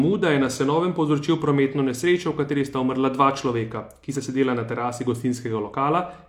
mu, da je na Senovem povzročil prometno nesrečo, v kateri sta umrla dva človeka, ki sta sedela na terasi gostinskega lokala,